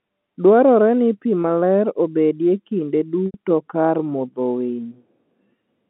Dwarore ni pi maler obedie kinde duto kar modho winy.